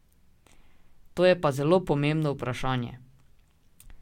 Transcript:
To je pa zelo pomembno vprašanje.